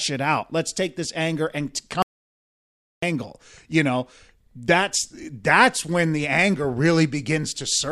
it out. Let's take this anger and t- come angle. You know, that's that's when the anger really begins to serve